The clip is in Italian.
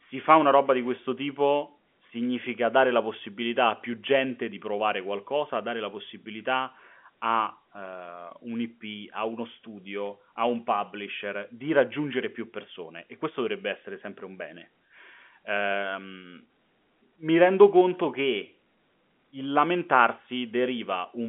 si fa una roba di questo tipo significa dare la possibilità a più gente di provare qualcosa, dare la possibilità a uh, un IP, a uno studio, a un publisher di raggiungere più persone e questo dovrebbe essere sempre un bene ehm, mi rendo conto che il lamentarsi deriva un